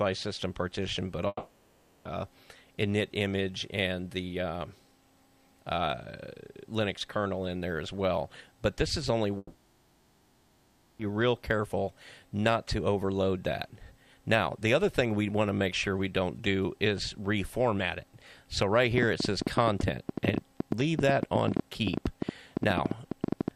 system partition, but uh, init image and the uh, uh, Linux kernel in there as well. But this is only real careful not to overload that. Now, the other thing we want to make sure we don't do is reformat it. So right here it says content, and leave that on keep. Now, file